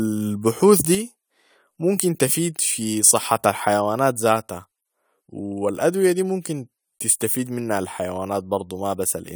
البحوث دي ممكن تفيد في صحة الحيوانات ذاتها و الأدوية دي ممكن تستفيد منها الحيوانات برضو ما بس